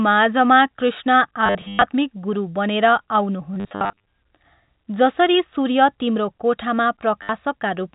माझमा कृष्ण आध्यात्मिक गुरु बनेर आउनुहुन्छ, जसरी सूर्य तिम्रो कोठामा प्रकाशका रूपमा